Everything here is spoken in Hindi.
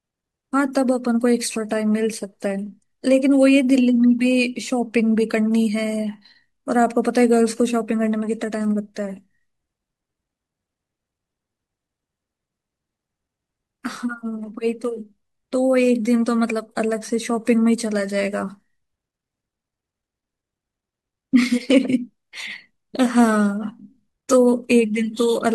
हाँ तब अपन को एक्स्ट्रा टाइम मिल सकता है लेकिन वो ये दिल्ली में भी शॉपिंग भी करनी है और आपको पता है गर्ल्स को शॉपिंग करने में कितना टाइम लगता है हाँ वही तो तो एक दिन तो मतलब अलग से शॉपिंग में ही चला जाएगा हाँ तो एक दिन तो